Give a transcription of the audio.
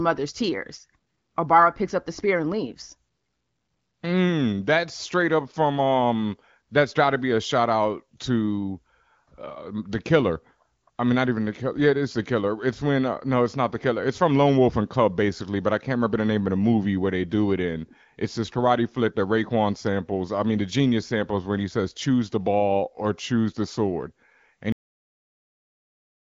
mother's tears. Obara picks up the spear and leaves. Mm, that's straight up from um that's got to be a shout out to uh, the killer. I mean, not even the killer. Yeah, it is the killer. It's when uh, no, it's not the killer. It's from Lone Wolf and Cub, basically, but I can't remember the name of the movie where they do it in. It's this karate flick that Raekwon samples. I mean, the genius samples when he says, "Choose the ball or choose the sword," and